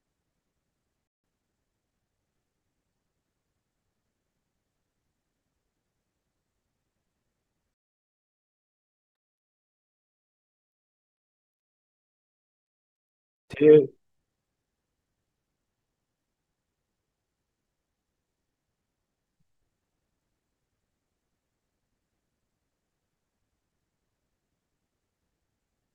Sí.